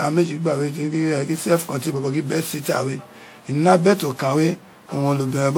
aghan meji gba gin selfo contain bobo gin bed sitter we ino abete okan we owun ono biren